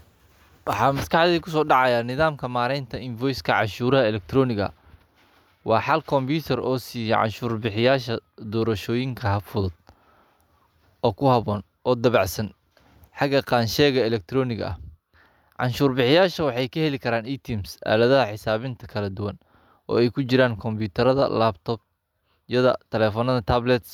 Waxaa maskaxdayda ku sodaca nadamka maranta infoyiska cashurad alchtronika, waa xal computer oo siya canshur bixiyasha dorashoyinka fudud oo ku habon oo dawacsan xaga qacshaka alctronika, cashuryasha waxay ka halikaran itimis aladaha xisawinta ooy ku jiran computerda laptopyada talafonyada taplad